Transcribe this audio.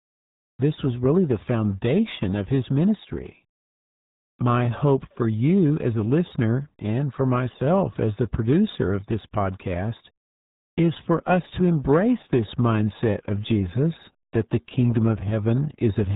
This was really the foundation of his ministry. My hope for you as a listener and for myself as the producer of this podcast is for us to embrace this mindset of Jesus that the kingdom of heaven is at